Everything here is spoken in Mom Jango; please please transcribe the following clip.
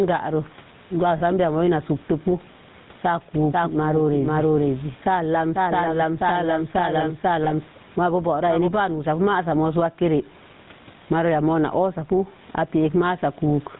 ra'ah gowa sanbiya mo̱o̱ na sə a kutun marore sə i lasi sə a lasi mo̱o̱mon ge poro aəni sə nosapu marsa mo̱o̱ wakere. Marore yamo na o'osa piu ī pə ma'az a kukə